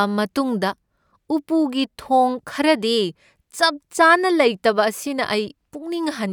ꯃꯇꯨꯡꯗ ꯎꯄꯨꯒꯤ ꯊꯣꯡ ꯈꯔꯗꯤ ꯆꯞ ꯆꯥꯅ ꯂꯩꯇꯕ ꯑꯁꯤꯅ ꯑꯩ ꯄꯨꯛꯅꯤꯡ